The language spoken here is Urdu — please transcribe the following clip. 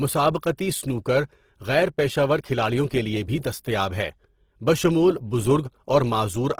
مسابقتی سنوکر غیر پیشہ ور کھلاڑیوں کے لیے بھی دستیاب ہے، بشمول بزرگ اور معذور